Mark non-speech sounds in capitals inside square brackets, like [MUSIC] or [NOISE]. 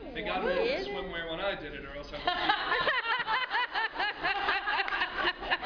Thank God we swimwear when I did it, or else I would [LAUGHS]